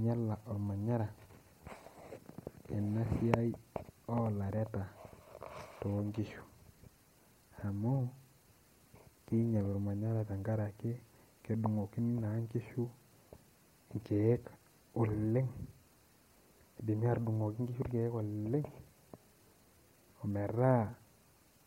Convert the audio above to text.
ainyala olmanyara ena siai olareta too inkishu amuu, keinyal olmanyara tengaraki kedung'okini naa inkishu irkeek oleng, eidimi adung'okini inkishu irkeek oleng ometaa